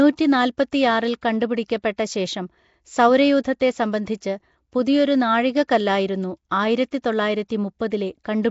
എണ്ണൂറ്റിനാൽപ്പത്തിയാറിൽ കണ്ടുപിടിക്കപ്പെട്ട ശേഷം സൗരയൂഥത്തെ സംബന്ധിച്ച് പുതിയൊരു നാഴികക്കല്ലായിരുന്നു ആയിരത്തി തൊള്ളായിരത്തി മുപ്പതിലെ